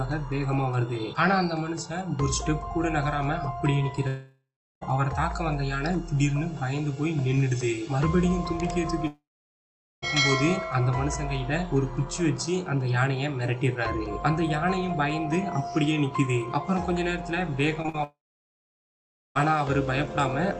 வேகமா வருது ஆனா அந்த மனுஷன் ஒரு ஸ்டெப் கூட நகராம அப்படியே நிக்கிறாரு அவரை தாக்க வந்த யானை திடீர்னு பயந்து போய் நின்றுடுது மறுபடியும் தும்பிக்கையை தூக்கிட்டு பார்க்கும்போது அந்த மனுஷன் கையில ஒரு குச்சி வச்சு அந்த யானையை மிரட்டிடுறாரு அந்த யானையும் பயந்து அப்படியே நிக்குது அப்புறம் கொஞ்ச நேரத்துல வேகமா ஆனா அவர் பயப்படாம